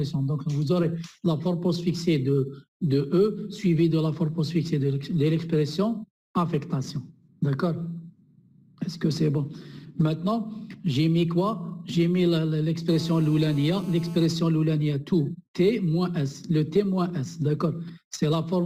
expression. Donc vous aurez la forme post-fixée de, de E suivie de la force post-fixée de, l'expression affectation. D'accord Est-ce que c'est bon Maintenant, j'ai mis quoi J'ai mis l'expression loulania, l'expression loulania tout, T moins S, le T moins S, d'accord c'est la forme,